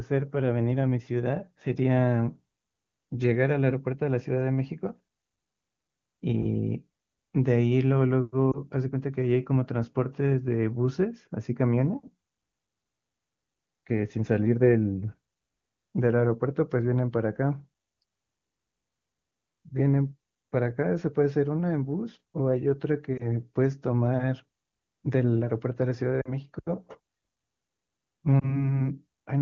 hacer para venir a mi ciudad sería llegar al aeropuerto de la Ciudad de México Y de ahí luego, luego, haz de cuenta que ahí hay como transportes de buses, así camiones, que sin salir del, del aeropuerto, pues vienen para acá. Vienen para acá, se puede hacer una en bus o hay otra que puedes tomar del aeropuerto de la Ciudad de México. Un, ay,